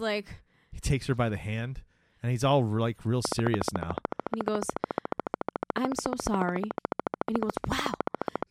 like, he takes her by the hand, and he's all like real serious now. And he goes, "I'm so sorry." And he goes, "Wow,